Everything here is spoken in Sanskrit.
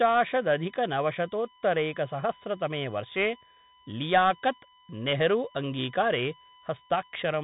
पञ्चाशाधिकनवशतोत्तरैकसहस्रतमे वर्षे लियाकत् नेहरूअङ्गीकारे हस्ताक्षरम्